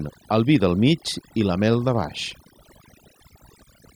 el vi del mig i la mel de baix.